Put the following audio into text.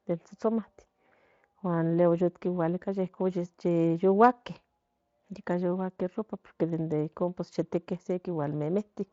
in tsotsoma guan luego cualiquiaba de sheguaki iván yo guaje in ropa de se que memelti